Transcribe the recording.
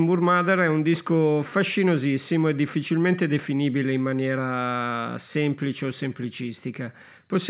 Moormother è un disco fascinosissimo e difficilmente definibile in maniera semplice o semplicistica. Possiamo